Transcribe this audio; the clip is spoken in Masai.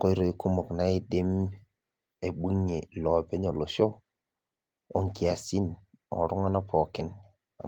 nkoitoi kumok, naidim aibung'ie iloopeny olosho, onkiasin ooltunganak pookin